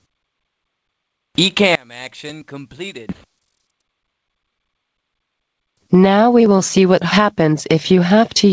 ECAM action completed. Now we will see what happens if you have to